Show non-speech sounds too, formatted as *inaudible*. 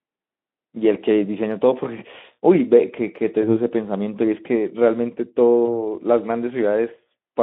y el que diseñó todo porque, *laughs* uy, ve que, que te ese pensamiento y es que realmente todo, las grandes ciudades